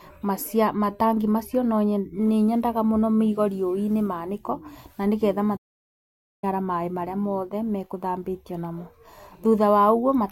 Matangi macio nĩ nyendaga mũno maigwo riũa-inĩ manĩkwo, na nĩ getha kũniara maaĩ marĩa mothe mekũthambĩtio namo. Thutha wa ũguo